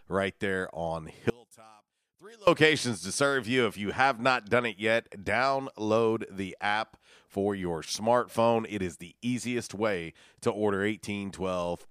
right there on Hilltop. Three locations to serve you. If you have not done it yet, download the app for your smartphone. It is the easiest way to order 1812